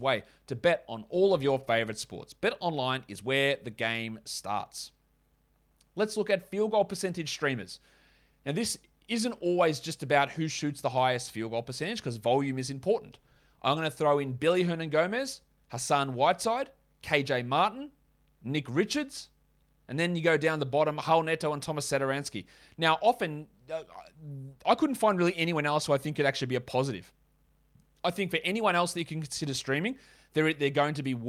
way to bet on all of your favorite sports. Bet online is where the game starts. Let's look at field goal percentage streamers. Now, this isn't always just about who shoots the highest field goal percentage because volume is important. I'm going to throw in Billy Hernangomez, Hassan Whiteside, KJ Martin, Nick Richards, and then you go down the bottom, Raul Neto and Tomas Satoransky. Now, often uh, I couldn't find really anyone else who I think could actually be a positive. I think for anyone else that you can consider streaming, they're, they're going to be